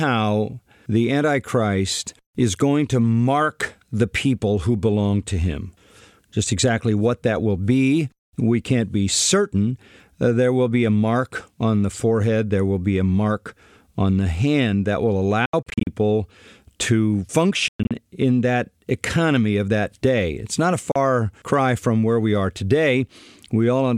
somehow the Antichrist is going to mark the people who belong to him. Just exactly what that will be, we can't be certain. Uh, there will be a mark on the forehead, there will be a mark on the hand that will allow people to function in that economy of that day. It's not a far cry from where we are today. We all